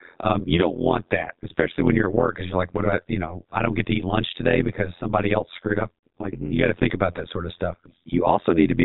Um, you don't want that, especially when you're at work, because you're like, what do I, you know, I don't get to eat lunch today because somebody else screwed up. Like, mm-hmm. you got to think about that sort of stuff. You also need to be